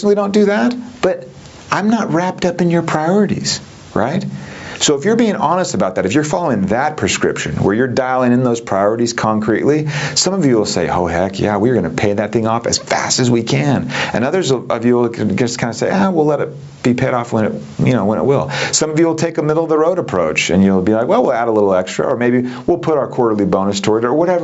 don't do that, but I'm not wrapped up in your priorities, right? So if you're being honest about that, if you're following that prescription, where you're dialing in those priorities concretely, some of you will say, oh heck, yeah, we're going to pay that thing off as fast as we can. And others of you will just kind of say, ah, we'll let it be paid off when it, you know, when it will. Some of you will take a middle of the road approach and you'll be like, well, we'll add a little extra or maybe we'll put our quarterly bonus toward it or whatever